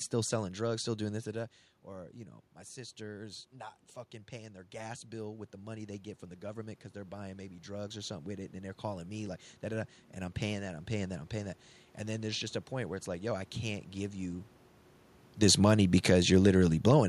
still selling drugs, still doing this da da. Or you know, my sister's not fucking paying their gas bill with the money they get from the government because they're buying maybe drugs or something with it, and they're calling me like da da da. And I'm paying that. I'm paying that. I'm paying that. And then there's just a point where it's like, yo, I can't give you this money because you're literally blowing